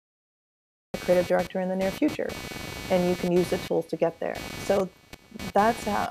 a creative director in the near future and you can use the tools to get there. So that's how